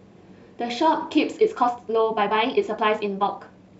the shop keeps its costs low by buying its supplies in bulk